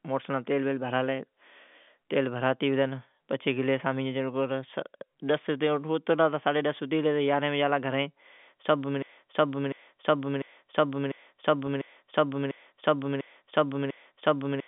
تیل بیل بھرالی۔11 بجی آلا گھرین اوا